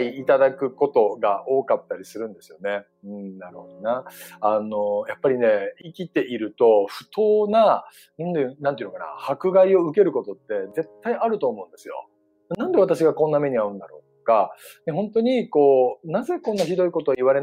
外いただくことが多かったりするんですよね。うん、なるほどな。あの、やっぱりね、生きていると不当な、なんていうのかな、迫害を受けることって絶対あると思うんですよ。なんで私がこんな目に遭うんだろうか、本当にこう、なぜこんなひどいことを言われ